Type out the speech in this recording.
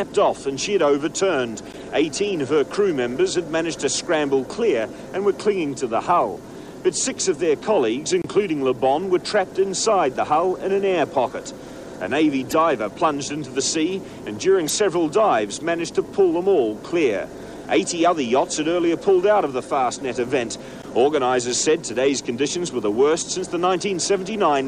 off and she had overturned. 18 of her crew members had managed to scramble clear and were clinging to the hull. But six of their colleagues, including Le Bon, were trapped inside the hull in an air pocket. A Navy diver plunged into the sea and during several dives managed to pull them all clear. 80 other yachts had earlier pulled out of the Fastnet event, Organisers said today's conditions were the worst since the 1979